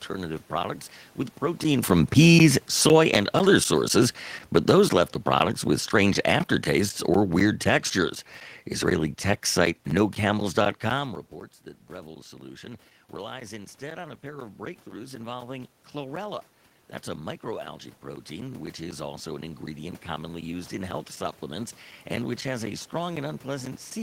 alternative products with protein from peas, soy, and other sources, but those left the products with strange aftertastes or weird textures. Israeli tech site NoCamels.com reports that Brevel's solution relies instead on a pair of breakthroughs involving chlorella. That's a microalgae protein, which is also an ingredient commonly used in health supplements and which has a strong and unpleasant seaweed